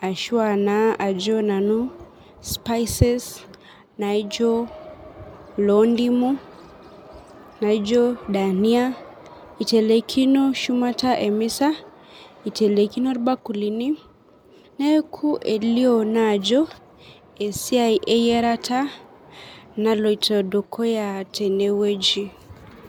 ashu bnaa ajo nanu spices naijo loo indimu naijo dania eitelekino shumata emesa, eitelekino ilbakulini, neaku eilio naa ajo esiai e iyarata naloto dukuya teneweji.